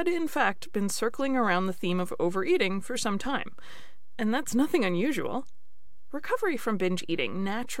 in fact, been circling around the theme of overeating for some time, and that's nothing unusual. Recovery from binge eating naturally